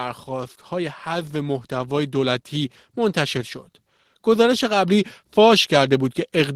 درخواست های حذف محتوای دولتی منتشر شد. گزارش قبلی فاش کرده بود که اقدامات